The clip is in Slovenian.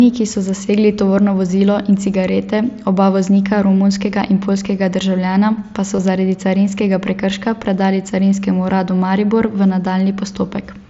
so zasegli tovorno vozilo in cigarete, oba voznika, romunskega in poljskega državljana, pa so zaradi carinskega prekrška predali Carinskemu uradu Maribor v nadaljnji postopek.